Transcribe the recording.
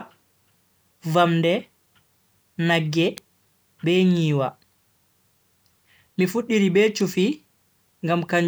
vamde, nagge be nyiwa. mi fuddiri be chufi ngam